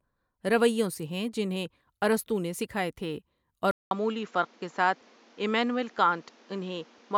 ، رویوں سے ہیں جنہیں ارسطو نے سکھائے تھے، اور معمولی فرق کے ساتھ امانوئل کانٹ انہیں